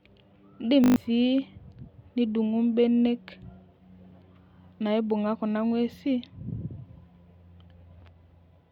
Indim sii nidungu imbenek naibunga kuna ngwesin